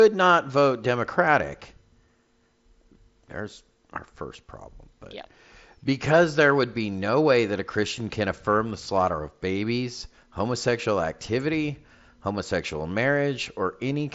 not vote Democratic. There's our first problem, but yeah. because there would be no way that a Christian can affirm the slaughter of babies, homosexual activity, homosexual marriage, or any